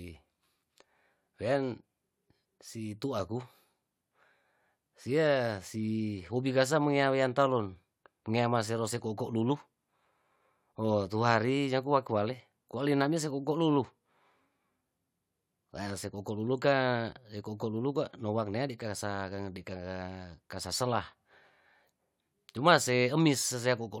wean situaku sia si hobikasa mongeawean talon pengeamase rose ko' ko' dulu ho tuhari jakuwakuale koawale name se ko' ko' dulu se ko' ko' duluka nowaknea dikadasa dikang kasa kasasela cuma se emis sesekea koko'